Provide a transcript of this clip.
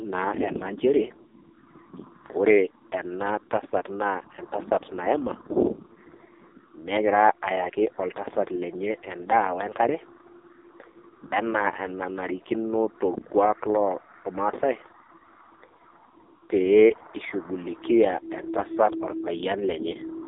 naa ena njere ore ena tasat naa entasat naema negira ayaki oltasat lenye endaa we nkare, enaa enanarikino tolkuak lormaasai pee ishugulikia entasat orpayian lenye.